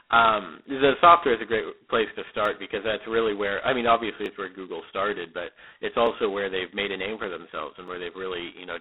Um, the software is a great place to start because that's really where I mean, obviously it's where Google started, but it's also where they've made a name for themselves and where they've really you know